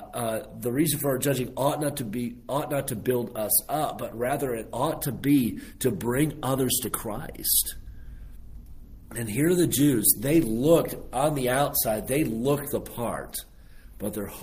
uh, the reason for our judging ought not to be ought not to build us up, but rather it ought to be to bring others to Christ. And here are the Jews. They looked on the outside; they looked the part, but their